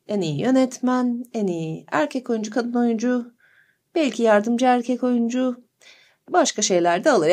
en iyi yönetmen, en iyi erkek oyuncu, kadın oyuncu, belki yardımcı erkek oyuncu, başka şeyler de alır.